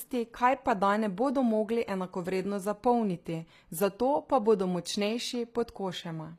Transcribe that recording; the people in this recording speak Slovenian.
kajpada ne bodo mogli enakovredno zapolniti, zato pa bodo močnejši pod košema.